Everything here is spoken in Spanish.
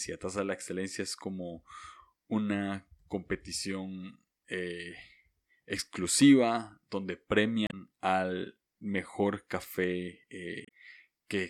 Taza de la excelencia es como una competición eh, exclusiva donde premian al mejor café eh, que